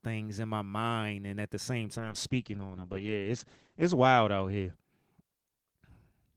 things in my mind and at the same time speaking on them. But yeah, it's it's wild out here.